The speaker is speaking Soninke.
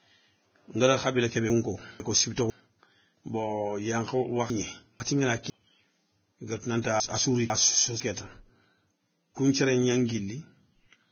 ngada khabila ké bé ko siby tokho nko, bon i yan khaw wakhati ngana kigné, i gada tou nanta assou ri kéta. koun nthiéré gna nguili